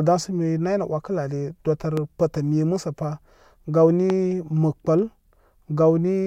daŋsə mi naynə wəkələri dotər pəsə mi məsəpa gawni məkpə gawni